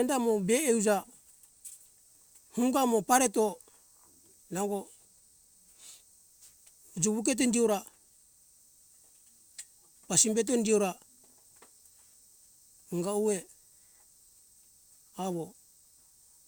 kenda mo beuja honga mo pareto nango jowuketo indiora pasimbeto indiora anga uwe awo